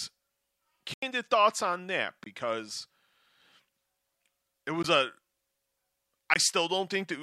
candid thoughts on that because it was a. I still don't think the